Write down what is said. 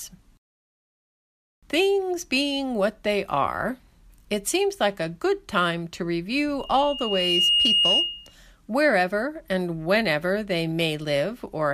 Things being what they are, it seems like a good time to review all the ways people, wherever and whenever they may live or